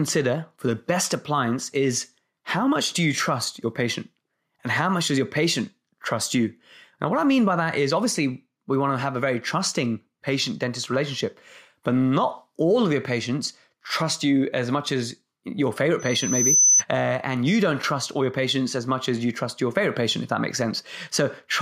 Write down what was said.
consider for the best appliance is how much do you trust your patient? And how much does your patient trust you? Now, what I mean by that is obviously we want to have a very trusting patient dentist relationship, but not all of your patients trust you as much as your favorite patient maybe uh, and you don't trust all your patients as much as you trust your favorite patient if that makes sense so